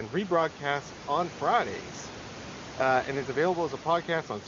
and rebroadcast on Fridays. Uh, and it's available as a podcast on